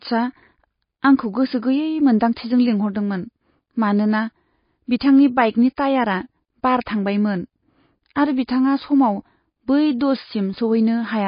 क'चआ आंखौ गोसो गैयै मोन्दांथिजों लिंहरदोंमोन, मानोना बिथांनि बाइकनि टायारा बार थांबायमोन आरो बिथाङा समाव बै दज'सिम सौहैनो